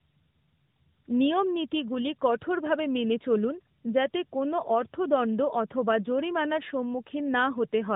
নিয়ম নীতিগুলি কঠোরভাবে মেনে চলুন, যাতে কোনও অর্থদণ্ড অথবা জরিমানার সম্মুখীন না হতে হয়।